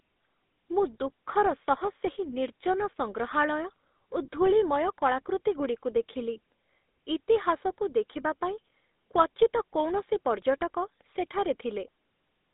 ମୁଁ ଦୁଃଖର ସହ ସେହି ନିର୍ଜନ ସଂଗ୍ରହାଳୟ ଓ ଧୂଳିମୟ କଳାକୃତିଗୁଡ଼ିକୁ ଦେଖିଲି। ଇତିହାସକୁ ଦେଖିବା ପାଇଁ କ୍ୱଚିତ କୌଣସି ପର୍ଯ୍ୟଟକ ସେଠାରେ ଥିଲେ।